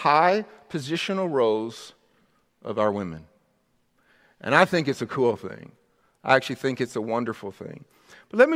high positional roles of our women. And I think it's a cool thing. I actually think it's a wonderful thing. But let me